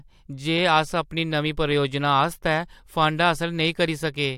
जे अस अपनी नमीं परियोजना आस्तै फंड हासल नेईं करी सके।